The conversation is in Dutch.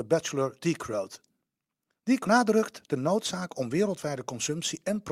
bachelor Degrowth. Road benadrukt de noodzaak om wereldwijde consumptie en